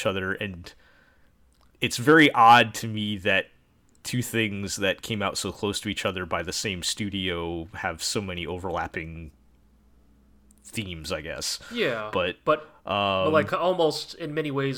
other and it's very odd to me that two things that came out so close to each other by the same studio have so many overlapping themes, I guess. Yeah. But but um, but like almost in many ways,